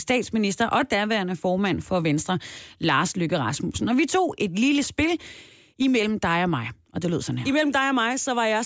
statsminister og daværende formand for Venstre, Lars Lykke Rasmussen. Og vi tog et lille spil imellem dig og mig, og det lød sådan her. Imellem dig og mig, så var jeg